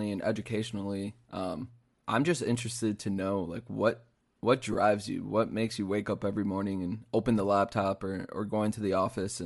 and educationally um, i'm just interested to know like what what drives you what makes you wake up every morning and open the laptop or, or go into the office